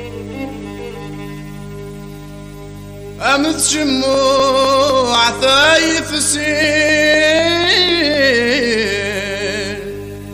دامت شموع ثايف سيل